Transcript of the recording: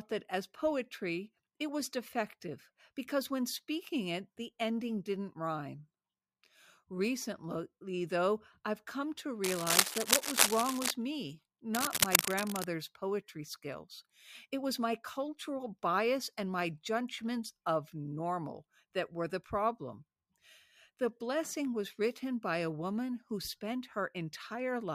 that as poetry, it was defective because when speaking it, the ending didn't rhyme. Recently, though, I've come to realize that what was wrong was me, not my grandmother's poetry skills. It was my cultural bias and my judgments of normal that were the problem. The blessing was written by a woman who spent her entire